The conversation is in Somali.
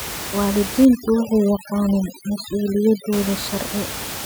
Waalidiintu waxay yaqaaniin mas'uuliyadooda sharci.